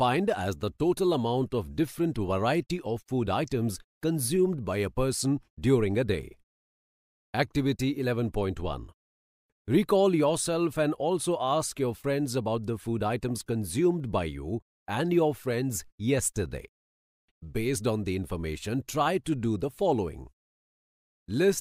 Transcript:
defined as the total amount of different variety of food items consumed by a person during a day. Activity 11.1 Recall yourself and also ask your friends about the food items consumed by you and your friends yesterday. Based on the information, try to do the following. List